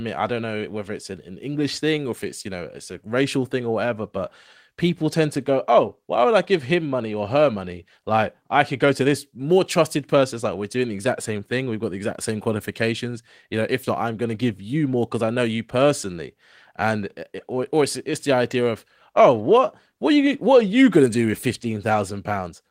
admit i don't know whether it's an, an, english thing or if it's you know it's a racial thing or whatever but people tend to go, oh, why would I give him money or her money? Like, I could go to this more trusted person. It's like, we're doing the exact same thing. We've got the exact same qualifications. You know, if not, I'm going to give you more because I know you personally. And, eh, eh, or, or it's, it's the idea of, oh, what? What are you, what are you going to do with £15,000?